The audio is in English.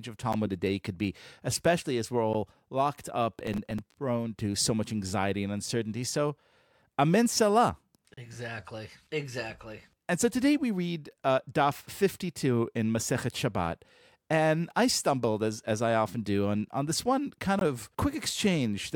of Talmud a day could be, especially as we're all locked up and, and prone to so much anxiety and uncertainty. So, Amen Selah. Exactly. Exactly. And so today we read uh, Daf 52 in Masechet Shabbat. And I stumbled, as, as I often do, on, on this one kind of quick exchange